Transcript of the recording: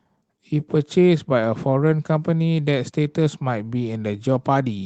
if purchased by a foreign company that status might be in jeopardy